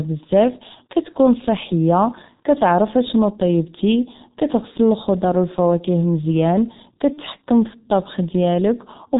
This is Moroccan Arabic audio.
بزاف كتكون صحية كتعرف اشنو طيبتي كتغسل الخضر و الفواكه مزيان و كتحكم فالطبخ ديالك